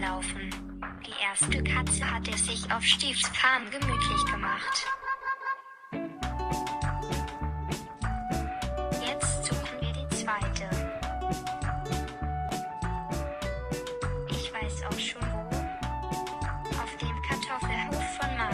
weggelaufen. Die erste Katze hat es sich auf Stiefs Farm gemütlich gemacht.